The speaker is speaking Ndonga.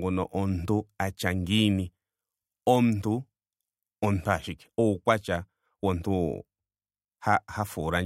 nguno omuntu atya ngiini. omuntu omuntu ashike. Uukwatya womuntu ha- ha fuulandje